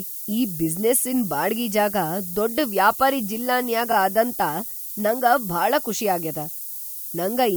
ಈ ಬಿಸಿನೆಸ್ಸಿನ್ ಬಾಡ್ಗಿ ಜಾಗಾ ದೊಡ್‌ ವ್ಯಾಪಾರೀ ಜಿಲ್ಲಾನ್ಯಾಗ್ ಅದಾಂತ ನಂಗ ಭಾಳ ಖುಷಿ ಆಗ್ಯಾದ. ನಂಗ